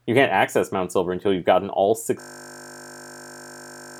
you can't access Mount Silver until you've gotten all 16